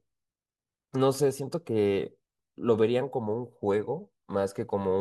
No sé, siento que lo verían como un juego, más que como